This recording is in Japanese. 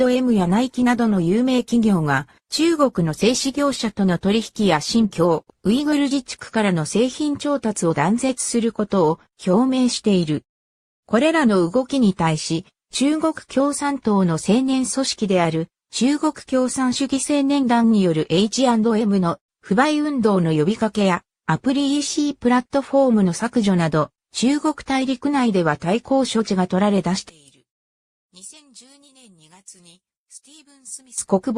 やナイキなどの有名企業が中国の製紙業者との取引や新疆、ウイグル自治区からの製品調達を断絶することを表明している。これらの動きに対し、中国共産党の青年組織である中国共産主義青年団による H&M の不買運動の呼びかけやアプリ EC プラットフォームの削除など中国大陸内では対抗処置が取られ出している。2012年2月に、スティーブン・スミス国